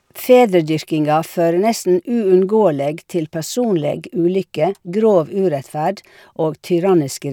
Fedredyrkinga fører nesten uunngåeleg til personleg ulykke, grov urettferd og tyranniske